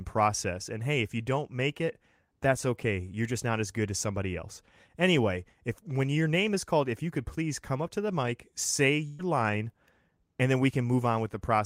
process. And hey, if you don't make it, that's okay. You're just not as good as somebody else. Anyway, if when your name is called, if you could please come up to the mic, say your line, and then we can move on with the process